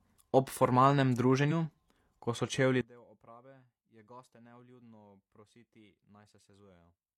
Ob formalnem druženju, ko so čevlji del oprave, je goste nevljudno prositi, naj se sezujejo.